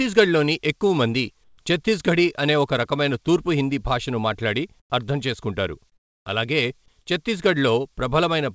ఛత్తీస్గఢ్లోని ఎక్కువమంది ఛత్తీస్గఢీ అనే ఓ రకమైన తూర్పు హిందీ భాషను మాట్లాడి అర్థం చేసుకుంటారు, అలాగే ఛత్తీస్గఢ్లో ప్రబలమైన